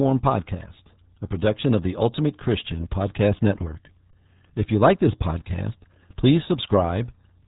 Podcast, a production of the Ultimate Christian Podcast Network. If you like this podcast, please subscribe,